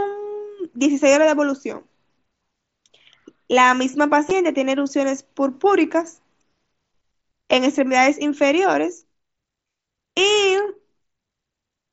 16 horas de evolución. La misma paciente tiene erupciones purpúricas en extremidades inferiores y